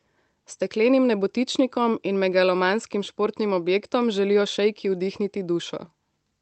Steklenim nebotičnikom in megalomanskim športnim objektom želijo šejki vdihniti dušo.